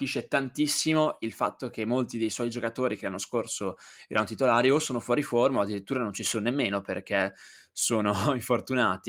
patisce tantissimo il fatto che molti dei suoi giocatori che l'anno scorso erano titolari o sono fuori forma o addirittura non ci sono nemmeno perché sono infortunati.